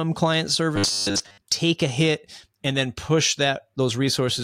client services, take a hit, and then push that those resources